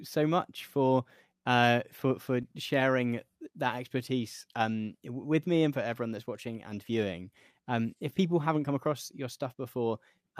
so much for uh for for sharing that expertise um with me and for everyone that's watching and viewing um if people haven't come across your stuff before